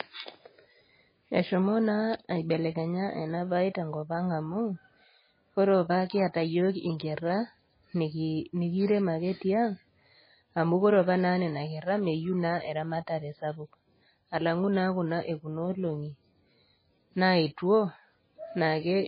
Eshomo naa aibelekenya ena bae tenkop ang' amu, ore opa kiata iyiok inkera, niiirem ake tiang' amu ore opa naa nena kera mayou naa eramatare sapuk, alang'u naa kuna e kuna olong'i naetuo, naake